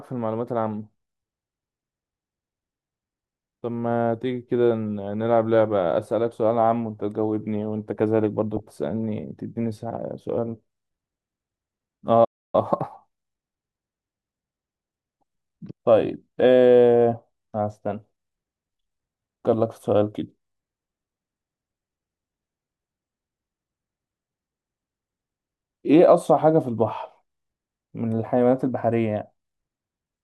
في المعلومات العامة طب ما تيجي كده ن- نلعب لعبة أسألك سؤال عام وانت تجاوبني وانت كذلك برضو تسألني تديني سع- سؤال اه طيب آه هستنى افكر لك في سؤال كده ايه أسرع حاجة في البحر من الحيوانات البحرية يعني